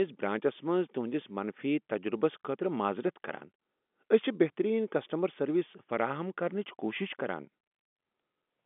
برانچس منٛز تہنٛدس منفی تجربس خٲطرٕ معذرت کران۔ أسۍ چھ بہترین کسٹمر سروس فراہم کرنٕچ کوٗشش کران،